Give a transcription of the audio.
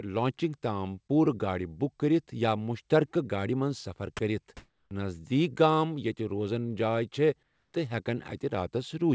لاچنگ تام پورٕ گاڑِ بُک کٔرِتھ یا مُشترکہٕ گاڑِ منز سفر كرِتھ ، نزدیک گام ییٚتہِ روزنٕ جاے چھےٚ تہ ہیٮ۪کن اتہِ راتس